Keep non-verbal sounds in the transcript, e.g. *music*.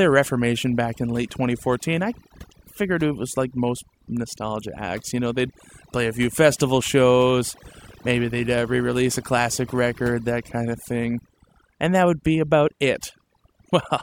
their reformation back in late 2014, I figured it was like most nostalgia acts. You know, they'd play a few festival shows, maybe they'd uh, re release a classic record, that kind of thing. And that would be about it. *laughs* Well,